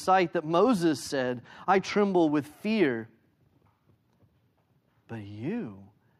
sight that Moses said, I tremble with fear. But you